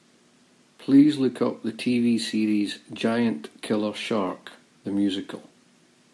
Please look up the TV series Giant Killer Shark: The Musical.